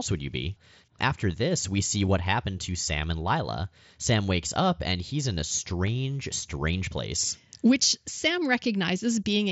else would you be? After this, we see what happened to Sam and Lila. Sam wakes up and he's in a strange, strange place. Which Sam recognizes being a